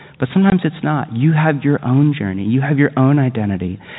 But sometimes it's not. You have your own journey. You have your own identity.